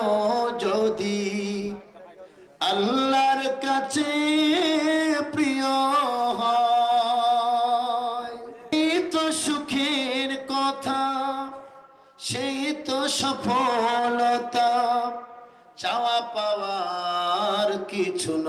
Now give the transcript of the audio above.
যদি আল্লাহর কাছে প্রিয় তো সুখের কথা সেই তো সফলতা চাওয়া পাওয়ার কিছু